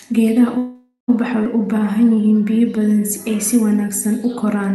Geedaha ubaxa u baahan yihiin biyo badan si ay si wanaagsan u koraan.